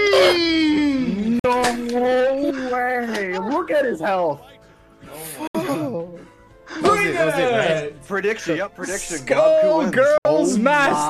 no way. Look at his health. Prediction, yep, prediction. Skull Goku Girls oh